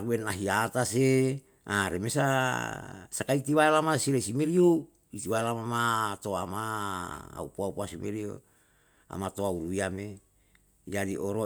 anuwen lahiyata se remesa, sakai tiwa elama si lesi meri yo, itiwae lama ma towama aupuwa puwa se meri yo, amatowa uluwiya me. Jadi oro